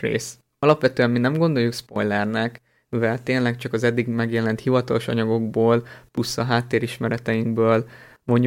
rész. Alapvetően mi nem gondoljuk spoilernek, mivel tényleg csak az eddig megjelent hivatalos anyagokból, plusz a háttérismereteinkből mondjuk